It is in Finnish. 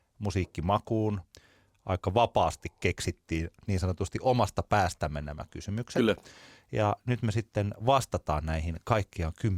musiikkimakuun – aika vapaasti keksittiin niin sanotusti omasta päästämme nämä kysymykset. Kyllä. Ja nyt me sitten vastataan näihin kaikkiaan